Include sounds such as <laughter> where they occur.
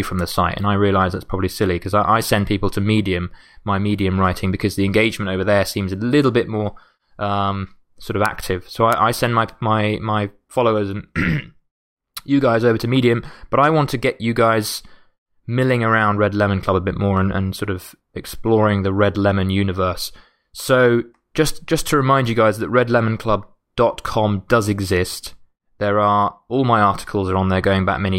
from the site, and I realize that's probably silly because I, I, send people to Medium, my Medium writing, because the engagement over there seems a little bit more um, sort of active. So I, I send my my my followers and <clears throat> you guys over to Medium, but I want to get you guys milling around Red Lemon Club a bit more and, and sort of exploring the Red Lemon universe. So just just to remind you guys that redlemonclub.com does exist. There are all my articles are on there going back many